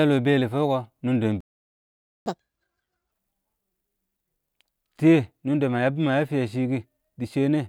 yəə lɔɔ bɛlɪ fɔɔ kɔ, nʊng dɛ ɪng bɛɛn tɪyɛ nʊng dɛ mə yəbbɔ mə yə fɪyə shɪ kɪ dɪ shɛnɛ